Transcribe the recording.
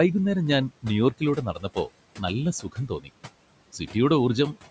വൈകുന്നേരം ഞാൻ ന്യൂയോർക്കിലൂടെ നടന്നപ്പോ നല്ല സുഖം തോന്നി. സിറ്റിയുടെ ഊർജ്ജം